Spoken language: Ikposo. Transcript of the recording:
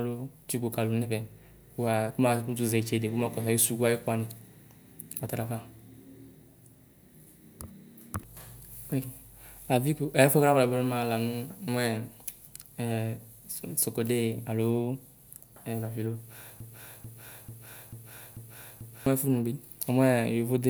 nɔlu tsukpo kaluu nɛfɛ; ku wuaɣa kuma kutu zitsede kumaɔ losu sukuayɛku wani ɔtalafa. Hn avipru ɛfuɛ afɔmabuenɔ nimahala o mʋɛ ɛɛ Sokodee aloo ɛɛ Bafilo. nimaɣa ɛfunu biomoɛ. Yovode